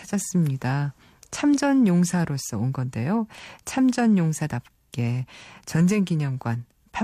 찾았습니다. 참전 용사로서 온 건데요. 참전 용사답게 전쟁 기념관